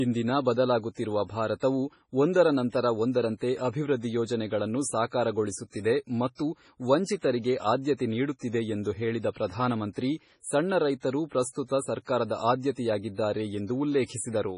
ಇಂದಿನ ಬದಲಾಗುತ್ತಿರುವ ಭಾರತವು ಒಂದರ ನಂತರ ಒಂದರಂತೆ ಅಭಿವೃದ್ಧಿ ಯೋಜನೆಗಳನ್ನು ಸಾಕಾರಗೊಳಿಸುತ್ತಿದೆ ಮತ್ತು ವಂಚಿತರಿಗೆ ಆದ್ಯತೆ ನೀಡುತ್ತಿದೆ ಎಂದು ಹೇಳಿದ ಪ್ರಧಾನಮಂತ್ರಿ, ಸಣ್ಣ ರೈತರು ಪ್ರಸ್ತುತ ಸರ್ಕಾರದ ಆದ್ಯತೆಯಾಗಿದ್ದಾರೆ ಎಂದು ಉಲ್ಲೇಖಿಸಿದರು.